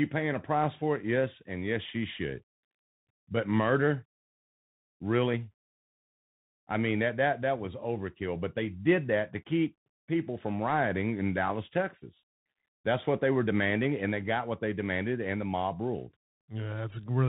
paying a price for it yes and yes she should but murder really i mean that that that was overkill but they did that to keep people from rioting in dallas texas that's what they were demanding and they got what they demanded and the mob ruled yeah, that's a really